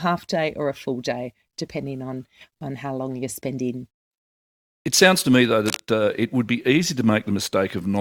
half day or a full day, depending on on how long you're spending it sounds to me though that uh, it would be easy to make the mistake of not